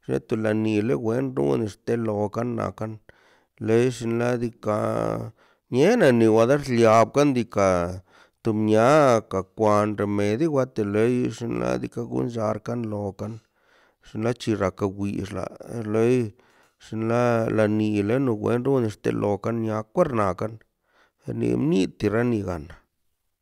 xito la mieto mie don la xtelogan nakan lei xnaꞌ diikaꞌ niena wa le xliab akandika tu miaka takwanr mie ni wate lei xnaꞌ diikaꞌ gon llal kan lokan xnaka lo chi waxa wa loi xnaꞌ la niile wa lei wencho ax to lob kania ka wrrakan na ni miti kadigan